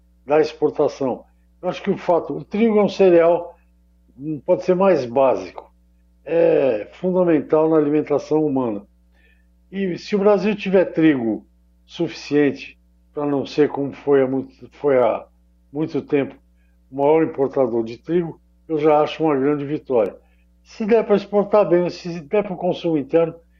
da exportação. Eu acho que o fato, o trigo é um cereal, não hum, pode ser mais básico, é fundamental na alimentação humana. E se o Brasil tiver trigo suficiente para não ser como foi há, muito, foi há muito tempo o maior importador de trigo, eu já acho uma grande vitória. Se der para exportar bem, se der para o consumo interno,